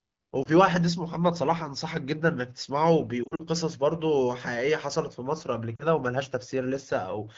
وفي واحد اسمه محمد صلاح انصحك جدا انك تسمعه بيقول قصص برضه حقيقية حصلت في مصر قبل كده وملهاش تفسير لسه او